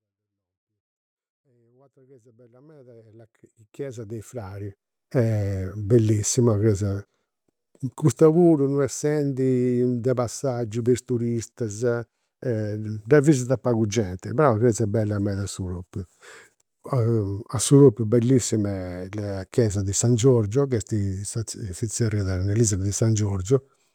ddoi lompi. U' atera cresia bella meda est la chiesa dei Frari, est bellissima, una cresia, custa puru non essendi de passagiu de is turistas dda visitada pagu genti. Però est una cresia bella meda a su propriu. A su propriu bellissima est sa de san Giorgio, che est si zerriat nell'isola di san Giorgio,